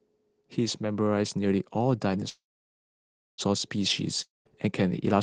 he's memorised nearly all dinosaur species and can illustrate